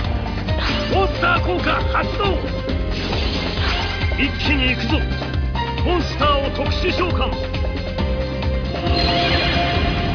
モンスター効果発動一気に行くぞモンスターを特殊召喚